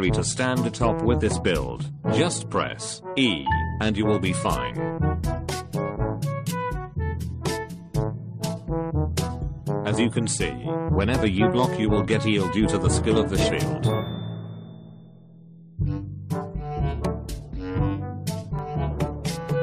to stand atop with this build, just press E, and you will be fine. As you can see, whenever you block you will get healed due to the skill of the shield.